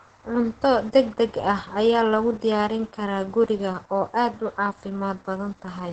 Cunto degdeg ah ayaa lagu diyaarin karaa guriga oo aad u caafimaad badan tahay.